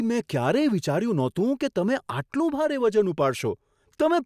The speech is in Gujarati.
મેં ક્યારેય વિચાર્યું નહોતું કે તમે આટલું ભારે વજન ઉપાડશો, તમે